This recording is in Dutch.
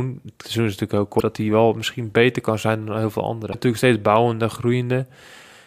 het seizoen is natuurlijk heel kort, dat hij wel misschien beter kan zijn dan heel veel anderen. natuurlijk steeds bouwende, groeiende.